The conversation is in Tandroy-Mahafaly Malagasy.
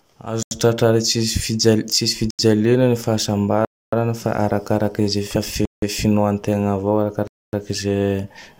Azo tratrary tsisy fijal- tsisy fijaliana ny fahasambaragne fa arakarak ze fi-finoategna avao. Arakarake ze